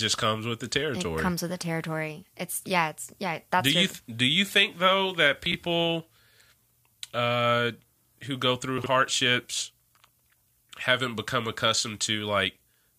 just comes with the territory. It comes with the territory. It's yeah. It's yeah. That's do you th- do you think though that people uh, who go through hardships haven't become accustomed to like